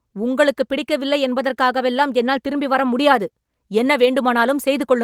உங்களுக்கு பிடிக்கவில்லை என்பதற்காகவெல்லாம் என்னால் திரும்பி வர முடியாது.. என்ன வேண்டுமானாலும் செய்து